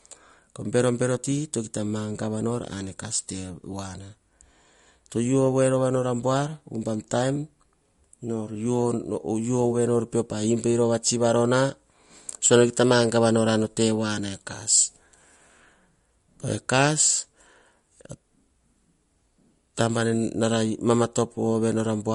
Bero bero ti tokita magava nor ane kas tevoana u. Ove nor a buar pa imbi atsi varona sova nor kita magava nor ane kas tevoana pove kas nara mamat topo ove nor a